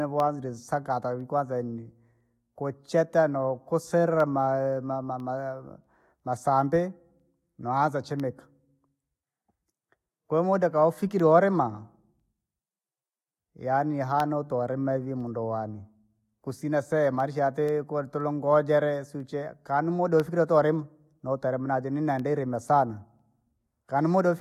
vo nuanda usakata ukwaza hii. kuchete noo kusira mai- ma- ma- ma- mai- masambii! Noanza chimika. Kwahiyo muda woufikire woulima, yaani hana utola utoulime ivi mundu wane, kusina sema marisha yatee kutulungojele suche, konumuda ufikire tolima, nootele mnaje ninene ndilima sana. Kana muda